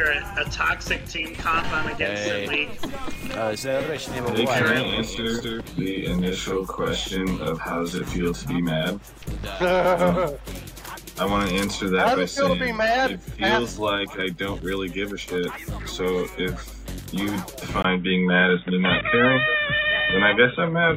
a, a toxic team comp on am against hey. in League? Uh, they can't answer the initial question of how does it feel to be mad. um, I want to answer that by saying it feels like I don't really give a shit. So if you define being mad as me not caring, then I guess I'm mad.